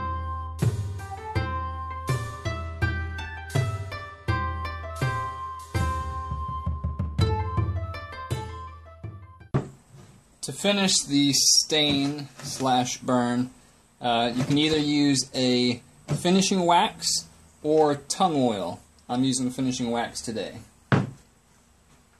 To finish the stain slash burn, uh, you can either use a finishing wax or tung oil. I'm using the finishing wax today.